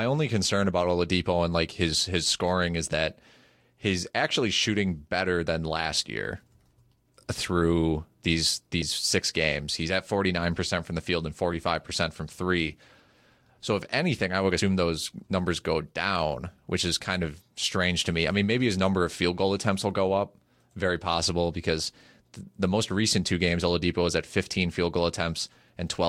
only concern about Oladipo and like his his scoring is that he's actually shooting better than last year through these these six games. He's at forty nine percent from the field and forty five percent from three so if anything, I would assume those numbers go down, which is kind of strange to me. I mean, maybe his number of field goal attempts will go up, very possible, because th- the most recent two games, Oladipo is at 15 field goal attempts and 12